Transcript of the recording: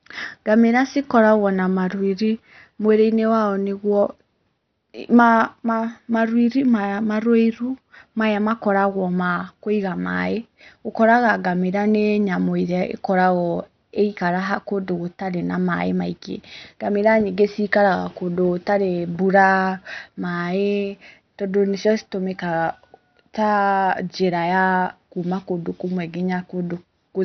Ngamĩra cikoragwo na maruiri mwĩrĩ-inĩ wacio nĩguo, maruiri maya, maruiru maya makoragwo ma kũiga maaĩ, ũkoraga ngamĩra nĩ nyamũ ĩrĩa ĩkoragwo ĩgĩikara kũndũ gũtarĩ na maaĩ maingĩ. Ngamĩra nyingĩ cikaraga kũndũ gũtarĩ mbura, maaĩ, tondũ nĩcio citũmĩkaga ta njĩra ya kuma kũndũ kũmwe nginya